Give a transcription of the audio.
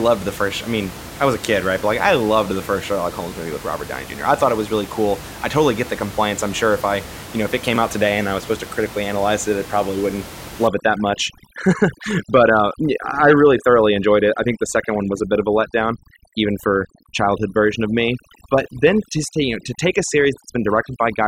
loved the first. I mean, I was a kid, right? But like, I loved the first Sherlock Holmes movie with Robert Downey Jr. I thought it was really cool. I totally get the complaints. I'm sure if I, you know, if it came out today and I was supposed to critically analyze it, it probably wouldn't love it that much. but uh, I really thoroughly enjoyed it. I think the second one was a bit of a letdown, even for childhood version of me. But then to, you know, to take a series that's been directed by Guy